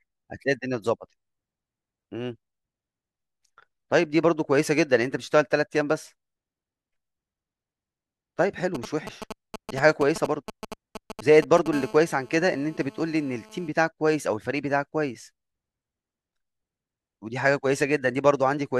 هتلاقي الدنيا اتظبطت امم طيب دي برضو كويسه جدا يعني انت بتشتغل 3 ايام بس طيب حلو مش وحش دي حاجه كويسه برضو زائد برضو اللي كويس عن كده ان انت بتقول لي ان التيم بتاعك كويس او الفريق بتاعك كويس ودي حاجه كويسه جدا دي برضو عندي